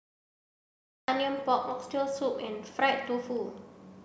onions pork oxtail soup and fried tofu